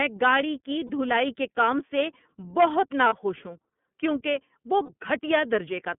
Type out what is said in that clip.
گاڑی کی دھلائی کے کام سے بہت ناخوش ہوں کیونکہ وہ گھٹیا درجے کا